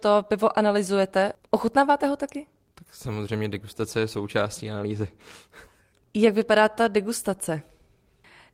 to pivo analyzujete, ochutnáváte ho taky? Tak samozřejmě degustace je součástí analýzy. Jak vypadá ta degustace?